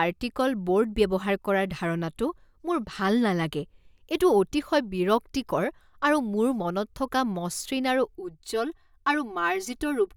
Particle board ব্যৱহাৰ কৰাৰ ধাৰণাটো মোৰ ভাল নালাগে। এইটো অতিশয় বিৰক্তিকৰ আৰু মোৰ মনত থকা মসৃণ আৰু উজ্জ্বল আৰু মাৰ্জিত